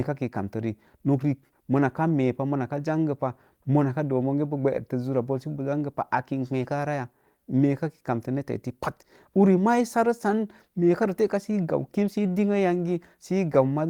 ki kamtə rii, mona ka me̱e pa, monaka jangepa mona doobonge boo gberitə jura bool sə boo jange pa, a kin meeka arraya, meeka ki kamtə netta ettə pat, uri maa ii sare san, meeka ree teka si gau kiim sə dingyangi si gau